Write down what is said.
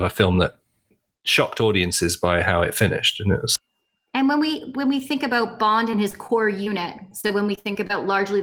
a film that shocked audiences by how it finished, and it was. And when we when we think about Bond and his core unit, so when we think about largely